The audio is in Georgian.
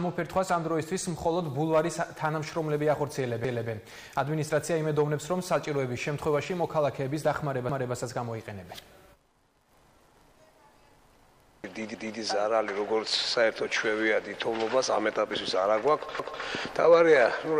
ჩამოფერთვას ამ დროისთვის მხოლოდ ბულვარის თანამშრომლები ახორციელებენ. ადმინისტრაცია იმედოვნებს, რომ საჭიროების შემთხვევაში მოქალაქეების დახმარებასაც გამოიყენებენ. დიდი ზარალი როგორც საერთო ჩვევია თითოლობას ამ ეტაპისთვის არა გვაქვს თავარია ну